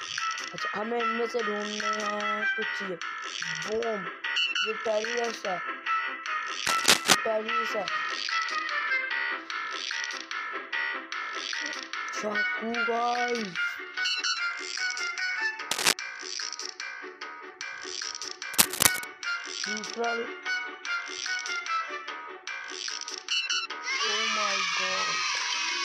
अच्छा हमें इनमें से ढूंढने हैं कुछ ये बोम ये टेरियस है ये टेरियस है Shaku, guys. Neutral. Oh my god.